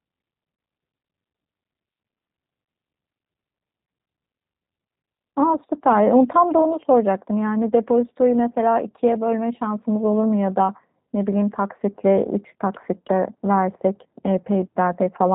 Aa süper. Onu, tam da onu soracaktım. Yani depozitoyu mesela ikiye bölme şansımız olur mu ya da ne bileyim taksitle, üç taksitle versek e, peyderpey falan